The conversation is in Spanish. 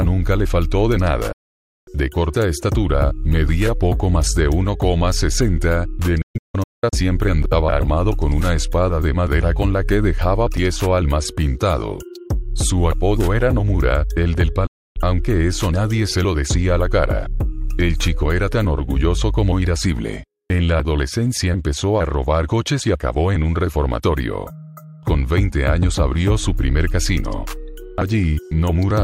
nunca le faltó de nada. De corta estatura, medía poco más de 1,60, de niño Nomura siempre andaba armado con una espada de madera con la que dejaba tieso al más pintado. Su apodo era Nomura, el del palo, aunque eso nadie se lo decía a la cara. El chico era tan orgulloso como irascible. En la adolescencia empezó a robar coches y acabó en un reformatorio. Con 20 años abrió su primer casino. Allí, Nomura